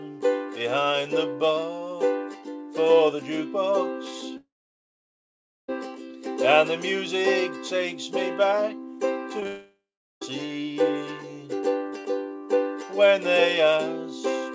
behind the bar for the jukebox, and the music takes me back to Tennessee. When they ask,